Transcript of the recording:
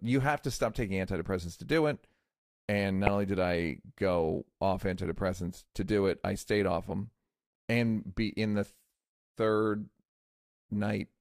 you have to stop taking antidepressants to do it. And not only did I go off antidepressants to do it, I stayed off them, and be in the third night